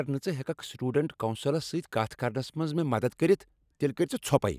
نہٕ ژٕ ہیککھ سٹوڈنٹس کونسلس سۭتۍ کتھ کرنس منز مےٚ مدد کٔرتھ، تیٚلہ کٔرۍ زِ ژھۄپَے۔